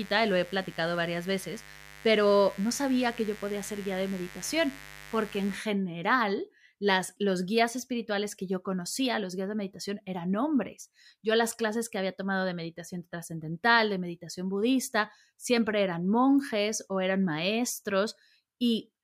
y lo he platicado varias veces, pero no sabía que yo podía ser guía de meditación, porque en general las, los guías espirituales que yo conocía, los guías de meditación, eran hombres. Yo las clases que había tomado de meditación trascendental, de meditación budista, siempre eran monjes o eran maestros y